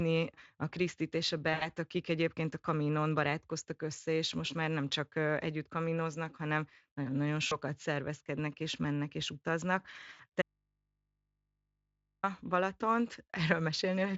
hívni a Krisztit és a Beát, akik egyébként a kaminon barátkoztak össze, és most már nem csak ö, együtt kaminoznak, hanem nagyon-nagyon sokat szervezkednek, és mennek, és utaznak. Te a Balatont, erről mesélnél egy